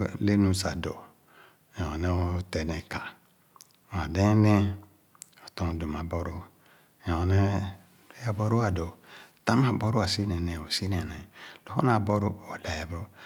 e´ le nu sah dõõ. Nyorne o´ teh neh ka, nwa dɛɛn niẽ, tɔ̃ɔ dum a´lɔɔ lõõ. Nyorne é abɔloo é dõõ. Tam abɔlõõ õ lɛɛ bòrò